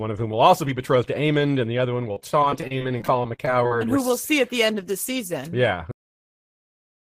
one of whom will also be betrothed to Aemond, and the other one will taunt Aemond and call him a coward, and who or, we'll see at the end of the season. Yeah, who